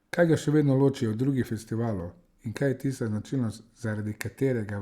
Kaj ga še vedno loči od drugih festivalov in kaj je tista značilnost, zaradi katere ga